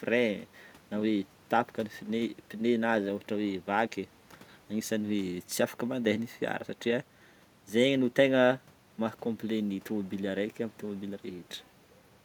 frein n'a hoe tapaka n'y pneus na ohatra hoe vaky igny zany hoe tsy afaka mandray ny fiara satria zey no tegna maha complet n'y tomobile araiky amin'ny tomobile rehetra.